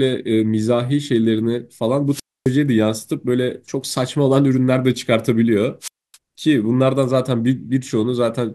e, mizahi şeylerini falan teknolojiye de yansıtıp böyle çok saçma olan ürünler de çıkartabiliyor. Ki bunlardan zaten bir birçoğunu zaten